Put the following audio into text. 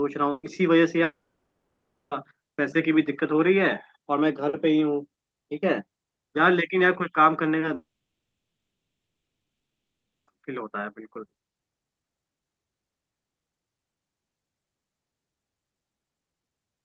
सोच रहा हूँ इसी वजह से यार पैसे की भी दिक्कत हो रही है और मैं घर पे ही हूँ ठीक है यार लेकिन यार कोई काम करने का फील होता है बिल्कुल